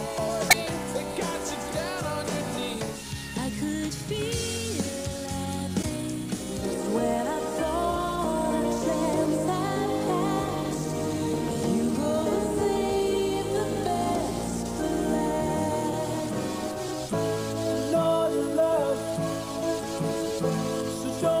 feel